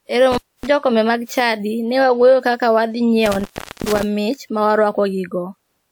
E romo jokombe mag chadi, ne wawuoyo kaka wadhi nyiewo mich ma waruakogigo.